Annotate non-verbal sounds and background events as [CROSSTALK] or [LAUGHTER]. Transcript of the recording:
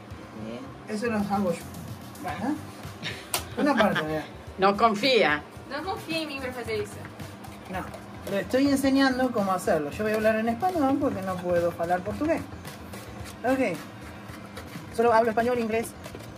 Eso lo hago yo. parte, [LAUGHS] No confía. No confía en mí para hacer No. Le estoy enseñando cómo hacerlo. Yo voy a hablar en español porque no puedo hablar portugués. Ok. Solo hablo español, inglés